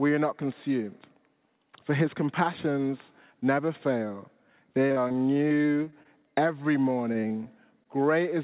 we are not consumed. For his compassions never fail, they are new every morning. Great is